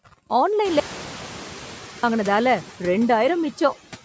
ஆன்லைன்ல வாங்குனதால, இரண்டாயிரம் மிச்சம்